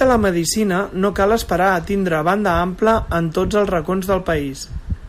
telemedicina, no cal esperar a tindre banda ampla en tots els racons del país.